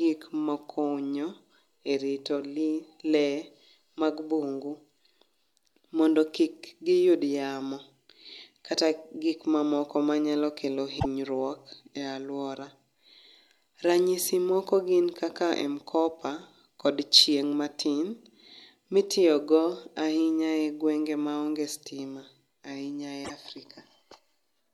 gik ma konyo e rito li, le mag bungu mondo kik giyud yamo. Kata gik mamoko manyalo kelo hinyruok e alwora. Ranyisi moko gin kakak Mkopa kod chieng' matin, mitiyogo ahinya e gwenge maonge stima ahinya e Afrika.